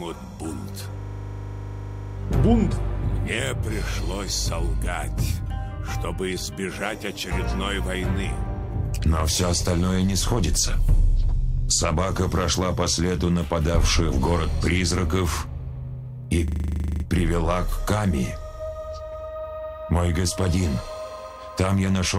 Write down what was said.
бунт. Бунт? Мне пришлось солгать, чтобы избежать очередной войны. Но все остальное не сходится. Собака прошла по следу нападавших в город призраков и привела к Камии. «Мой господин, там я нашел